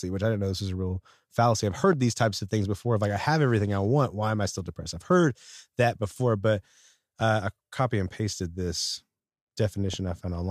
which i didn't know this is a real fallacy i've heard these types of things before of like i have everything i want why am i still depressed i've heard that before but uh, i copy and pasted this definition i found